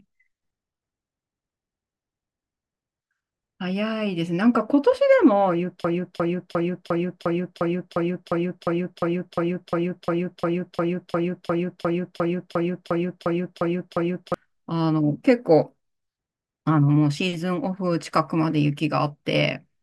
ー早いですね。なんか今年でも雪あの、結構、あの、もうシーズンオフ近くまで雪があって、